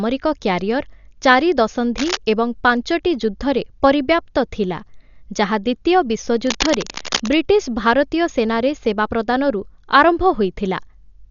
ସାମରିକ କ୍ୟାରିଅର ଚାରି ଦଶନ୍ଧି ଏବଂ ପାଞ୍ଚଟି ଯୁଦ୍ଧରେ ପରିବ୍ୟାପ୍ତ ଥିଲା, ଯାହା ଦ୍ୱିତୀୟ ବିଶ୍ୱଯୁଦ୍ଧରେ ବ୍ରିଟିଶ ଭାରତୀୟ ସେନାରେ ସେବା ପ୍ରଦାନରୁ ଆରମ୍ଭ ହୋଇଥିଲା ।